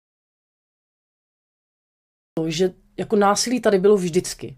to, že jako násilí tady bylo vždycky.